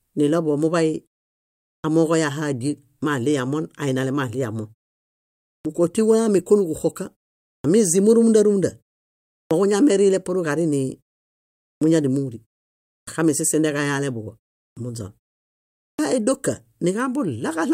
niɭoḃuġo muḃay amooġoi ahaa díel maɭiel yamon ainale maɭiel yamon. Búkotiġulaami kónixõka. Amizimu rúmunda rúmunda, móġuñameriile púr ġarinii muñadianimuri. Axamisisindẽġayalẽḃuġo numuźon. édoka niġambullaġaɭo,